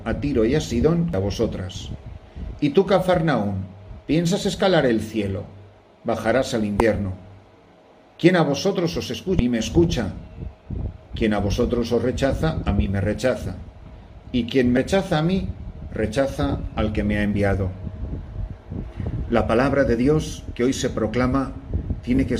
a Tiro y a Sidón a vosotras. Y tú, Cafarnaún, piensas escalar el cielo, bajarás al infierno. Quien a vosotros os escucha, mí me escucha. Quien a vosotros os rechaza, a mí me rechaza. Y quien me rechaza a mí, rechaza al que me ha enviado. La palabra de Dios que hoy se proclama tiene que